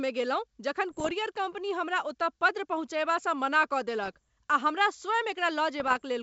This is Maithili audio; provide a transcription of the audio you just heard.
में गेलहुँ जखन कोरियर कम्पनी हमरा ओतऽ पत्र पहुँचयबासँ मना कऽ देलक आ हमरा स्वयँ एकरा लऽ जेबाक लेल